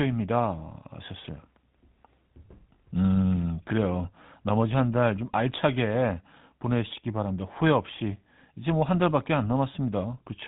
목표입니다. 하셨어요. 음, 그래요. 나머지 한 달 좀 알차게 보내시기 바랍니다. 후회 없이. 이제 뭐 한 달밖에 안 남았습니다. 그렇죠?